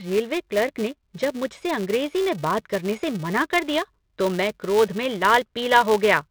Railway clerk ने जब मुझसे अंग्रेजी में बात करने से मना कर दिया तो मैं क्रोध में लाल पीला हो गया।